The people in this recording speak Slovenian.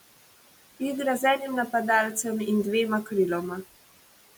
Igra z enim napadalcem in dvema kriloma.